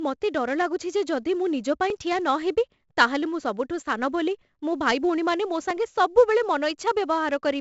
ମତେ ଡର ଲାଗୁଛି ଯେ ଯଦି ମୁଁ ନିଜ ପାଇଁ ଠିଆ ନହେବି, ତା'ହେଲେ ମୁଁ ସବୁଠୁ ସାନ ବୋଲି ମୋ' ଭାଇଭଉଣୀମାନେ ମୋ' ସାଙ୍ଗେ ସବୁବେଳେ ମନ ଇଚ୍ଛା ବ୍ୟବହାର କରିବେ